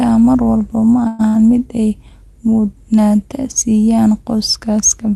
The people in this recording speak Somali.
mar walba ma ahan mid ay mudnaanta siiyaan qoysaska